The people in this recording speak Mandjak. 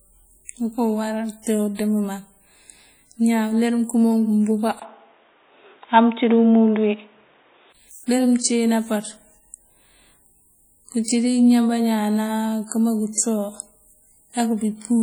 uko wará te awu dëmb mak. Ñaan uler wí mënkëmook mbúka amëcí dí umundu wí uler wí cí nápaţ këcí dí iñan bañaan áa këma këţoo akëbí puula.